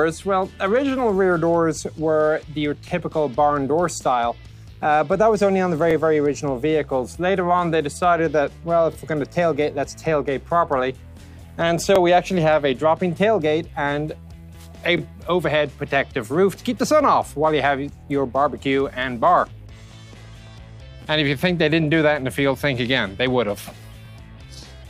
doors, well, original rear doors were the typical barn door style, uh, but that was only on the very, very original vehicles. Later on, they decided that, well, if we're going to tailgate, let's tailgate properly. And so we actually have a dropping tailgate and a overhead protective roof to keep the sun off while you have your barbecue and bar. And if you think they didn't do that in the field, think again, they would have.